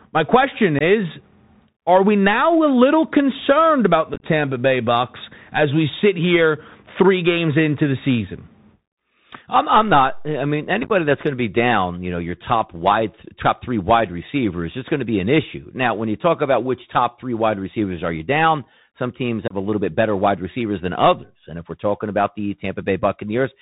My question is are we now a little concerned about the Tampa Bay Bucs as we sit here three games into the season? I'm I'm not. I mean, anybody that's going to be down, you know, your top wide, top three wide receivers, it's going to be an issue. Now, when you talk about which top three wide receivers are you down, some teams have a little bit better wide receivers than others. And if we're talking about the Tampa Bay Buccaneers,